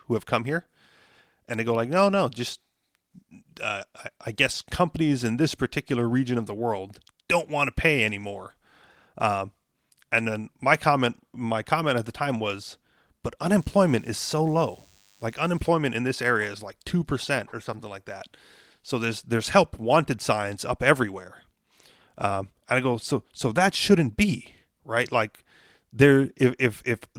who have come here, and they go like, no, no, just uh, I, I, guess companies in this particular region of the world don't want to pay anymore. Um, and then my comment, my comment at the time was, but unemployment is so low. Like unemployment in this area is like 2% or something like that. So there's there's help wanted signs up everywhere. Um, I go so so that shouldn't be, right? Like there if, if if